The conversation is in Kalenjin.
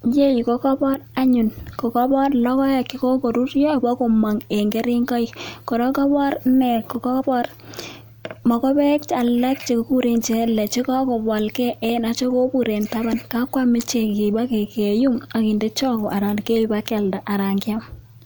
Iyeyu kokobor anyun logoek chekokoruryo bokomong' en keringoik, kora kokobor mogopek alak chekikuren chekokobolge ako kobur en taban, kakwam ichek ibokinde choko anan kibakyalda anan keib bakyam.